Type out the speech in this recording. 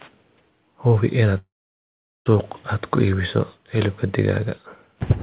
Hubi inaad suuq aad ku iibiso hilibka digaaga.